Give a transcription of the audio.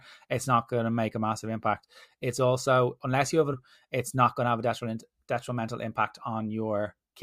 it's not going to make a massive impact. It's also, unless you have an it's not going to have a detrimental impact on your